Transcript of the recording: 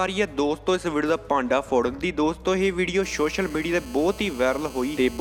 ਵਾਰੀ ਹੈ ਦੋਸਤੋ ਇਸ ਵੀਡੀਓ ਦਾ ਪਾਂਡਾ ਫੋੜਨ ਦੀ ਦੋਸਤੋ ਇਹ ਵੀਡੀਓ ਸੋਸ਼ਲ ਮੀਡੀਆ ਤੇ ਬਹੁਤ ਹੀ ਵਾਇਰਲ ਹੋਈ ਤੇ